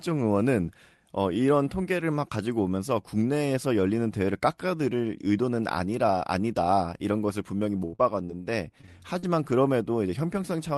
의원은 어, 이런 통계를 막 가지고 오면서 국내에서 열리는 대회를 깎아들일 의도는 아니라, 아니다. 이런 것을 분명히 못 박았는데, 음. 하지만 그럼에도 이제 형평성 차원에서